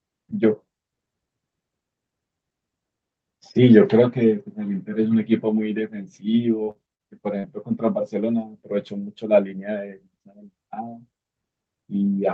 Yo Sí, yo creo que pues, el Inter es un equipo muy defensivo, que por ejemplo contra el Barcelona aprovechó mucho la línea de y a